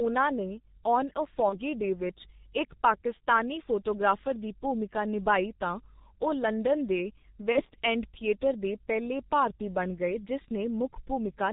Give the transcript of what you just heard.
ਉਨ੍ਹਾਂ ਨੇ 'on a foggy day' ਵਿੱਚ ਇੱਕ ਪਾਕਿਸਤਾਨੀ ਫੋਟੋਗ੍ਰਾਫਰ ਦੀ ਭੂਮਿਕਾ ਨਿਭਾਈ ਤਾਂ ਉਹ ਲੰਡਨ ਦੇ ਵੈਸਟ ਐਂਡ ਥੀਏਟਰ ਦੇ ਪਹਿਲੇ ਭਾਰਤੀ ਬਣ ਗਏ ਜਿਸ ਨੇ ਮੁੱਖ ਭੂਮਿਕਾ